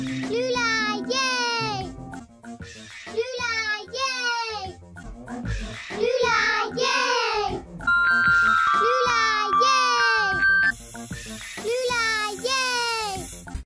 Lula, yay! Lula, yay! Lula,